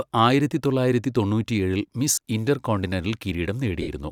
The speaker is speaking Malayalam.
ആയിരത്തി തൊള്ളായിരത്തി തൊണ്ണൂറ്റിയേഴിൽ മിസ് ഇന്റർകോണ്ടിനെന്റൽ കിരീടം നേടിയിരുന്നു.